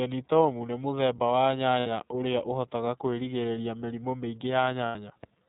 Kenitomu ni mũthemba wa nyanya ũria ũhotaga kwĩgirĩrĩria mĩrimũ mĩingĩ ya nyanya